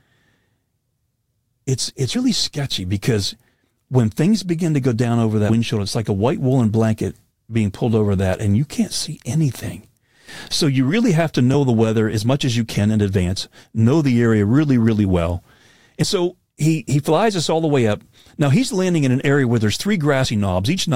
It's it's really sketchy because when things begin to go down over that windshield, it's like a white woolen blanket being pulled over that, and you can't see anything. So you really have to know the weather as much as you can in advance, know the area really really well, and so he he flies us all the way up now he's landing in an area where there's three grassy knobs. Each